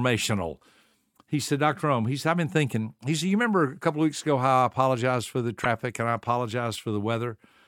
He said, Dr. Rohm, he said, I've been thinking. He said, You remember a couple of weeks ago how I apologized for the traffic and I apologized for the weather?